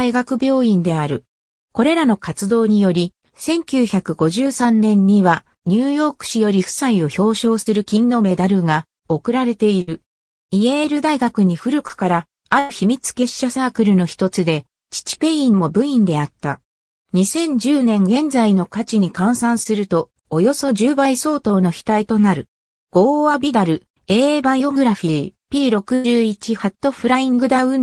大学病院である。これらの活動により、1953年にはニューヨーク市より夫妻を表彰する金のメダルが贈られている。イエール大学に古くからある秘密結社サークルの一つで、父ペインも部員であった。2010年現在の価値に換算すると、およそ10倍相当の額となる。ゴーア・ビダル、A バイオグラフィー、P61 ハットフライングダウン